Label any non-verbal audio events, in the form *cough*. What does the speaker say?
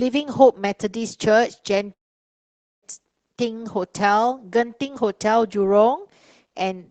Living Hope Methodist Church *unintelligible* Hotel Genting Hotel Jurong and